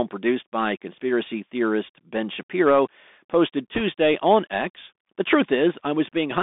produced by conspiracy theorist Ben Shapiro, posted Tuesday on X the truth is, I was being